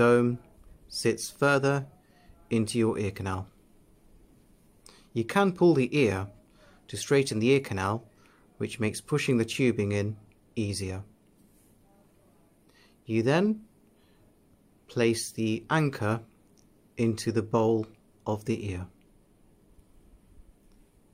dome sits further into your ear canal. You can pull the ear to straighten the ear canal, which makes pushing the tubing in easier. You then place the anchor into the bowl of the ear.